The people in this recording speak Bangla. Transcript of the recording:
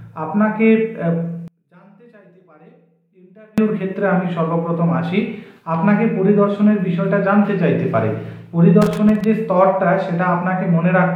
আপনাকে জানতে চাইতে পারে ইন্টারভিউর ক্ষেত্রে আমি সর্বপ্রথম আসি আপনাকে পরিদর্শনের বিষয়টা জানতে চাইতে পারে পরিদর্শনের যে স্তরটা সেটা আপনাকে মনে রাখতে